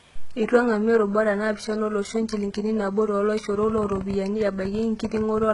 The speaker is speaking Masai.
Eitu eng'amu irubat naapishana olosho enjilingi nabo too laishorok loo ropiyiani ebaiki enking'oto